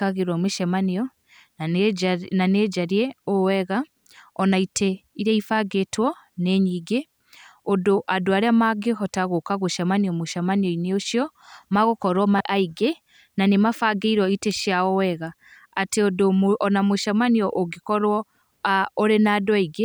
ĩkagĩrwo mĩcemanio, na nĩnjariĩ ũ wega, ona itĩ iria ibangĩtwo nĩ nyingĩ ũndũ andũ arĩa mangĩhota gũka gũcemania mũcemanio-inĩ ũcio, magũkorwo me aingĩ, na nĩ mabangĩirwo itĩ ciao o wega, atĩ o na mũcemanio ũngĩkorwo ũrĩ na andũ aingĩ